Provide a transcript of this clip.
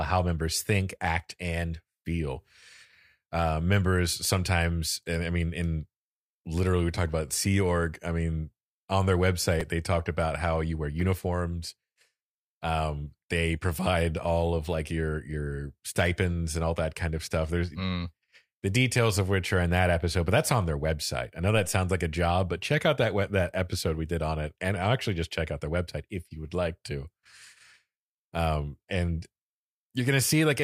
how members think, act, and feel. Uh, members sometimes, and I mean, in literally we talked about Sea Org. I mean, on their website, they talked about how you wear uniforms. Um, they provide all of like your your stipends and all that kind of stuff. There's mm. the details of which are in that episode, but that's on their website. I know that sounds like a job, but check out that that episode we did on it, and actually just check out their website if you would like to. Um, and you're going to see like